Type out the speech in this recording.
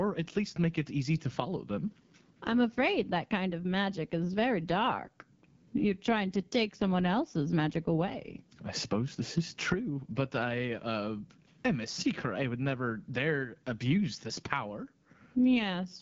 or at least make it easy to follow them? I'm afraid that kind of magic is very dark. You're trying to take someone else's magic away. I suppose this is true, but I uh, am a seeker. I would never dare abuse this power. Yes,